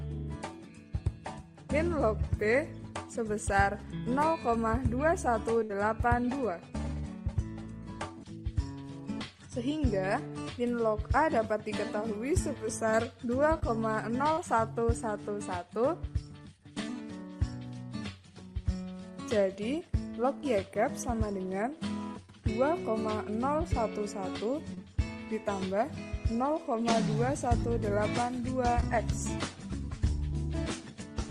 Min log p sebesar 0,2182. Sehingga pin log A dapat diketahui sebesar 2,0111 Jadi, log Y gap sama dengan 2,011 ditambah 0,2182X.